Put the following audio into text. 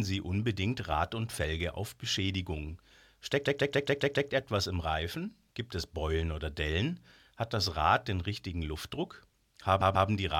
Sie unbedingt Rad und Felge auf Beschädigungen. Steckt etwas im Reifen? Gibt es Beulen oder Dellen? Hat das Rad den richtigen Luftdruck? Haben die